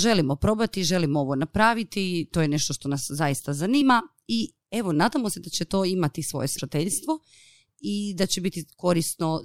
želimo probati, želimo ovo napraviti, to je nešto što nas zaista zanima i evo, nadamo se da će to imati svoje slušateljstvo i da će biti korisno,